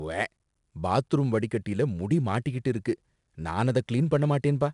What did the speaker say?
உவ்வே! பாத்ரூம் வடிகட்டில முடி மாட்டிக்கிட்டு இருக்கு. நான் அத கிளீன் பண்ண மாட்டேன்பா.